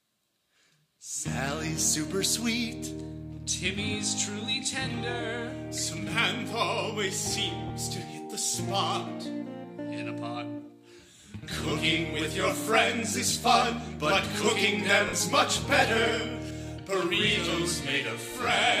Sally's super sweet. Timmy's truly tender. Samantha always seems to hit the spot. In a pot. Cooking with your friends is fun, but cooking them's much better. Burritos made of friends.